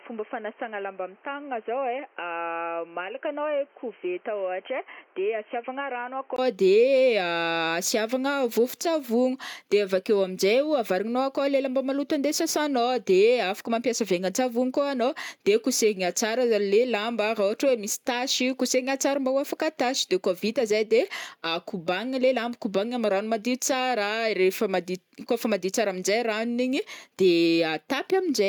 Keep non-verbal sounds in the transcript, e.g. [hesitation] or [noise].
Fomba fanasagna lamba am'tagnagna zao ai [hesitation] malaka anao ai koveta ohatra ai de asiavagna rano akao de [hesitation] asiavagna vôvon-tsavogno de avakeo am'jay o avarininao akao le lamba maloto andeha sasanao de afaka mampiasa vaingan-tsavogno koa anao de kosehigna tsara le lamba raha ohatra hoe misy tasy kosehigna tsara mba ho afaka tasy de koa vita zay de a- kobanina le lamba kobanina am'rano madio tsara rehefa madi- kaofa madio tsara am'jay ranony igny de atapy am'jay.